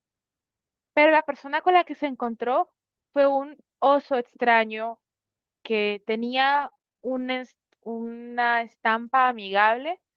Pero la persona con la que se encontró fue un oso extraño que tenía un es- una estampa amigable,